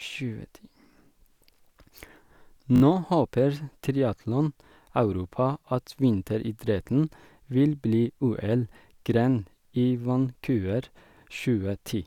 Nå håper triatlon-Europa at vinteridretten vil bli OL-gren i Vancouver 2010.